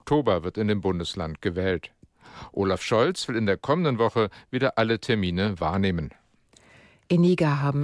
Oktober wird in dem Bundesland gewählt. Olaf Scholz will in der kommenden Woche wieder alle Termine wahrnehmen. In Niger haben